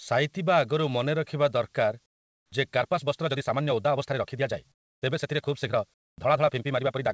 ସାଇତିବା ଆଗରୁ ମନେରଖିବା ଦରକାର ଯେ କାର୍ପାସ୍ ବସ୍ତ୍ର ଯଦି ସାମାନ୍ୟ ଓଦା ଅବସ୍ଥାରେ ରଖି ଦିଆଯାଏ ତେବେ ସେଥିରେ ଖୁବ୍ ଶିଘ୍ର ଧଳାଧଳା ଫିମ୍ପି ମାରିବା ପରି ଦାଗ ଦେଖାଯାଏ ।